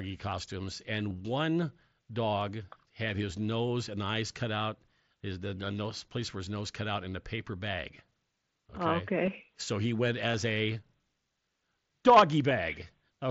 costumes, and one dog had his nose and eyes cut out, his the, the nose place where his nose cut out in a paper bag. Okay. okay. So he went as a doggy bag.